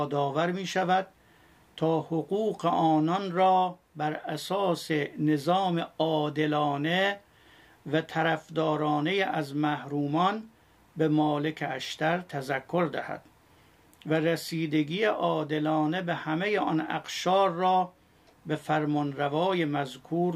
یادآور می شود تا حقوق آنان را بر اساس نظام عادلانه و طرفدارانه از محرومان به مالک اشتر تذکر دهد و رسیدگی عادلانه به همه آن اقشار را به فرمانروای مذکور